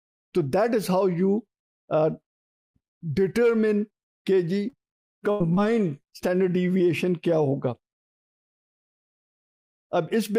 तो that is how you determine uh, के जी combined standard deviation क्या होगा अब इस